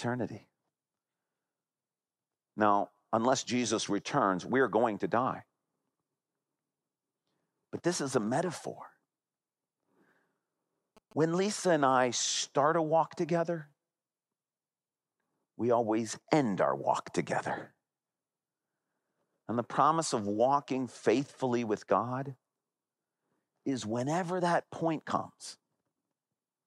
eternity. Now, unless Jesus returns, we're going to die. But this is a metaphor. When Lisa and I start a walk together, we always end our walk together. And the promise of walking faithfully with God is whenever that point comes,